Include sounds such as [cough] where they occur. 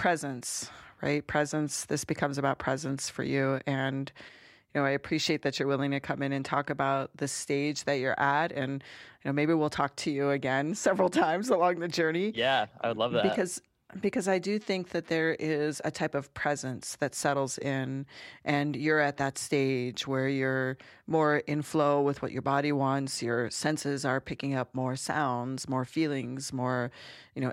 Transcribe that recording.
presence, right? Presence. This becomes about presence for you and you know, I appreciate that you're willing to come in and talk about the stage that you're at. And, you know, maybe we'll talk to you again [laughs] several times along the journey. Yeah, I would love that. Because because I do think that there is a type of presence that settles in, and you're at that stage where you're more in flow with what your body wants. Your senses are picking up more sounds, more feelings, more, you know,